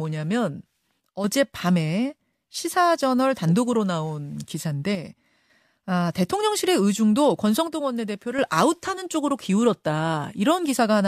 뭐냐면 어젯밤에 시사저널 단독으로 나온 기사인데 아, 대통령실의 의중도 권성동 원내대표를 아웃하는 쪽으로 기울었다. 이런 기사가 하나